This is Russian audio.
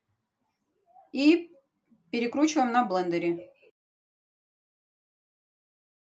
и перекручиваем на блендере.